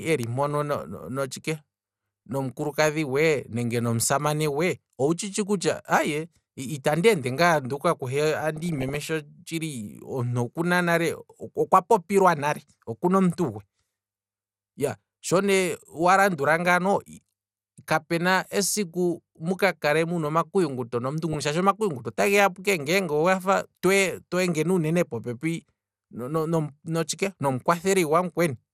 eli mpono, notshike, nomukulukadhi gwe, nenge nomusamane gwe, owu tshitshi kutya aye itandi ende ngaa nduka kuhe andi imemesha nduuka kuhe, okuna nale, okwa popilwa nale, okuna omuntu gwe, sho ne walandula ngano, kapuna esiku mu kakale muna omakuyunguto nomuntu ngo, shaashi omakuyunguto otweengene uunene popepi natshike, nomukwatheli gwamukweni